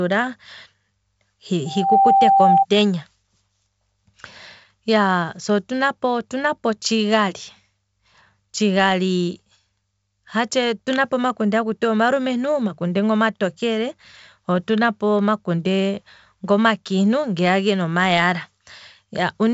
pilula, hi kukute komutenya. Iyaaa, se otuna po otshigali, otshigali otuna po omakunde hakuti omalumentu, omakunde nga omatokele, se otuna po omakunde nga omakiintu ngeya gena omayala,